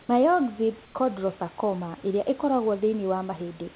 Myxoid chondrosarcoma ĩrĩa ĩkoragũo thĩinĩ wa mahĩndĩ.